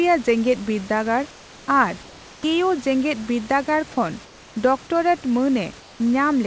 ᱡᱮᱜᱮᱫ ᱵᱤᱨᱫᱟᱹᱜᱟᱲ ᱟᱨ ᱠᱮᱭᱳ ᱡᱮᱜᱮᱫ ᱵᱤᱨᱫᱟᱹᱜᱟᱲ ᱠᱷᱚᱱ ᱰᱚᱠᱴᱚᱨᱮᱴ ᱢᱟᱹᱱᱮ ᱧᱟᱢ